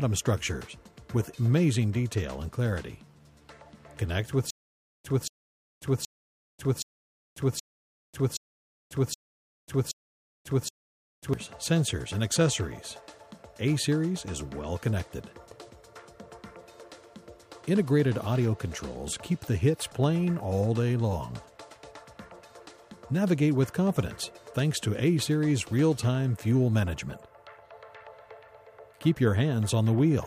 structures with amazing detail and clarity. Connect with scanners, sensors, and accessories. A-Series is well connected. Integrated audio controls keep the hits playing all day long. Navigate with confidence thanks to A-Series real-time fuel management. Keep your hands on the wheel